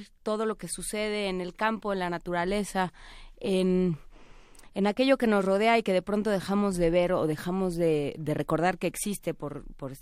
todo lo que sucede en el campo, en la naturaleza, en en aquello que nos rodea y que de pronto dejamos de ver o dejamos de, recordar que existe por,